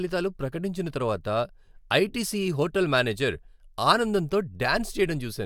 ఫలితాలు ప్రకటించిన తర్వాత ఐటీసీ హోటల్ మేనేజర్ ఆనందంతో డాన్స్ చేయడం చూశాను.